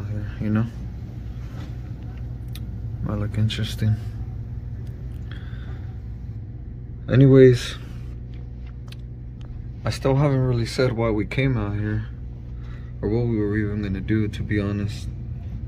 here, you know? Might look interesting. Anyways, I still haven't really said why we came out here or what we were even gonna do, to be honest.